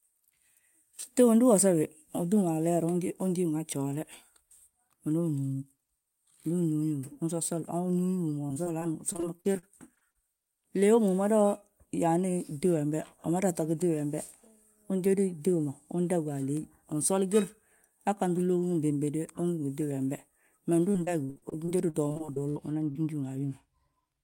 tiwi ndu uwosawi utúma a gileer, unjiiŋwi a gjoole, unan wi ñúuñu, ndu uñúuñuwi, win sol hanu usol mo gir. Leey wommu, wi ma yaani, wi mada ŧagi tíw wembe. Unjódi tíw ma, undagiwi a léey, win soli gir, hangati lóoguŋ ubinbidi wi, ungí ngi tíw wembe. Mee ndu udagiwi, Unjédi toomu uduulu, unan jújuŋ a wi ma.